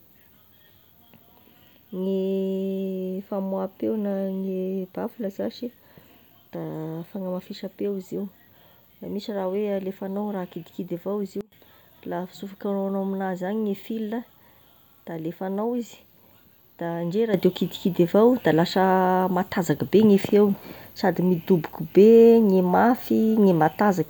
Gne famoaham-peo na gne baffle zashy, da fagnamafisa-peo izy io, da misy raha hoe alefagnao raha kidikidy avao izy io la fa ansofokinao aminazy agny gne fil a da alefanao izy, da ndre radio kidikidy avao da lasa mantanzaky be gne feo, sady midoboky be, gne mafy gne matanzaky